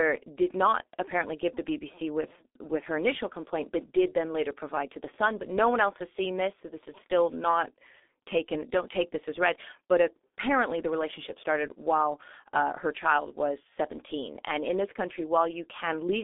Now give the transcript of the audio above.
did not apparently give the bbc with with her initial complaint but did then later provide to the sun but no one else has seen this so this is still not taken don't take this as read but a apparently the relationship started while uh, her child was 17 and in this country while you can